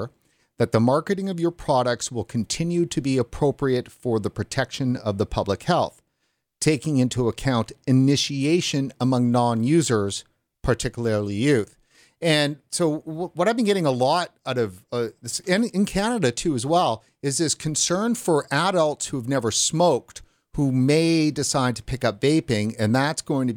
that the marketing of your products will continue to be appropriate for the protection of the public health, taking into account initiation among non users, particularly youth. And so, what I've been getting a lot out of uh, this, in Canada too, as well, is this concern for adults who've never smoked who may decide to pick up vaping, and that's going to